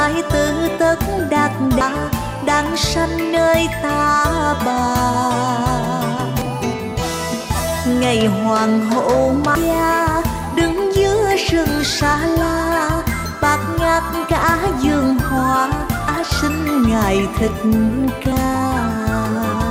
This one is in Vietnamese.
hai tứ tất đạt đà đang săn nơi ta bà ngày hoàng hậu Ma gia đứng giữa rừng xa la bạc ngát cả dương hoa đã sinh ngài thịt ca